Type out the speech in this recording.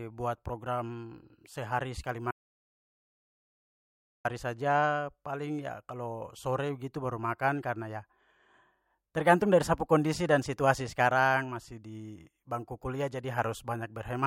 buat program sehari sekali hari saja paling ya kalo sore begitu baru makan, karena ya tergantung dari sa pu kondisi dan situasi, sekarang masih di bangku kuliah jadi harus banyak berhemat